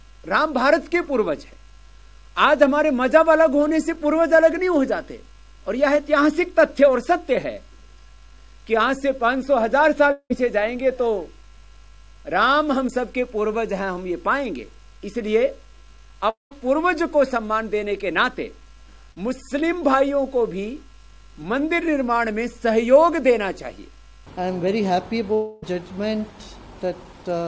राम भारत के पूर्वज हैं आज हमारे मजहब अलग होने से पूर्वज अलग नहीं हो जाते और यह ऐतिहासिक तथ्य और सत्य है कि आज से पांच सौ हजार साल पीछे जाएंगे तो राम हम सबके पूर्वज हैं हम ये पाएंगे इसलिए पूर्वज को सम्मान देने के नाते मुस्लिम भाइयों को भी मंदिर निर्माण में सहयोग देना चाहिए I am very happy about judgement that